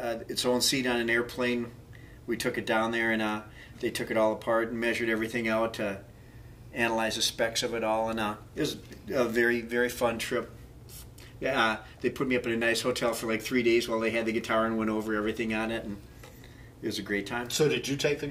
uh, a, uh, its own seat on an airplane. We took it down there and uh, they took it all apart and measured everything out to analyze the specs of it all. And uh, it was a very, very fun trip. Yeah, uh, they put me up in a nice hotel for like three days while they had the guitar and went over everything on it. And it was a great time. So did you take the